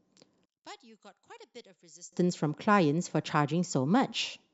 but you got quite a bit of resistance from clients for charging so much